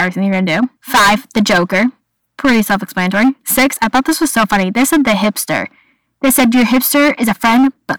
everything you're gonna do. Five, the joker. Pretty self explanatory. Six, I thought this was so funny. They said the hipster. They said your hipster is a friend, but